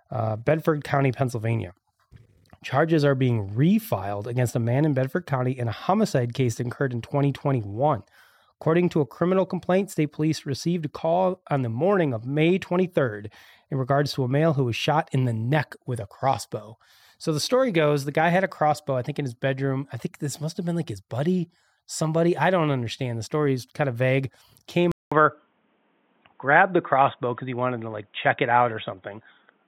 uh, Bedford County, Pennsylvania. Charges are being refiled against a man in Bedford County in a homicide case incurred in 2021. According to a criminal complaint, state police received a call on the morning of May 23rd in regards to a male who was shot in the neck with a crossbow. So the story goes the guy had a crossbow, I think, in his bedroom. I think this must have been like his buddy, somebody. I don't understand. The story is kind of vague. Came over, grabbed the crossbow because he wanted to like check it out or something,